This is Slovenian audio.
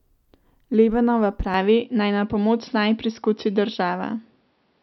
Lebanova pravi, naj na pomoč naj priskoči država.